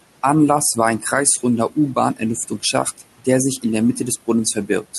Anlass war ein kreisrunder U-Bahn-Entlüftungsschacht, der sich in der Mitte des Brunnens verbirgt.